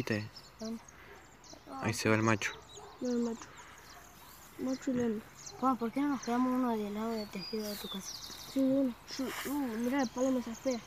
eh. Ahí se va el macho. No, el macho. Macho y león Juan, ¿por qué no nos quedamos uno al lado del tejido de tu casa? Sí, uno Sí. Uh, mirá, el palo nos se